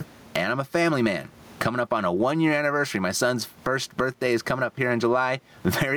and I'm a family man. Coming up on a one year anniversary. My son's first birthday is coming up here in July. Very